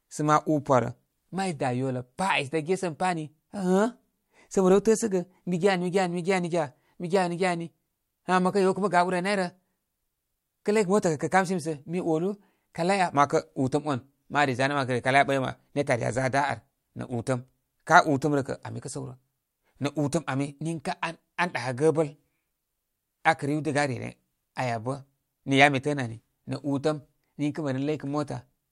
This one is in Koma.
Sə ma a pwarə, may da' yola pa' ai sə da' gesə an pa'ni ən gnə'sə mə rew təsəgə mi ge ani, mi ge ani, mi ge ani geya, mi ge ani mi ze ani. Ghə' mə kə yew kə mə ai lir ai nayrə. kə ləy kə motə kə' kə kamsimi sə, mi olu kalai aa. Məwakə utəm on ma re zanə' makər re kalai aa ɓəyma netə ari a za da ar nə' utəm. Kai utəm rə kə' ami kə' səwrə wə' utəm ami, niŋkə an-an dākə' gə bəl. Akə riwdəgə are ren aya bə. Nii yabə mi tə'ə' ani nə' iltəm niŋkə mə ren ləykə mota